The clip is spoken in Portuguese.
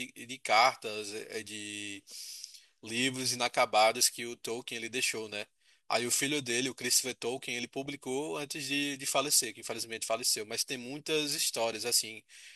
de- de cartas, eh, de livros inacabados que o Tolkien ele deixou, né? Aí o filho dele, o Christopher Tolkien, ele publicou antes de, de falecer, que infelizmente faleceu, mas tem muitas histórias assim